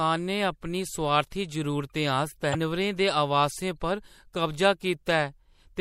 इन्सानें अपनी सोआर्थी जरूरतें आस्तै जानवरें दे आवासें पर कब्जा कीता ऐ